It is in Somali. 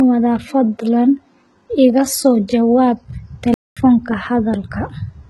wadaa fadlan iga soo jawaab telifoonka hadalka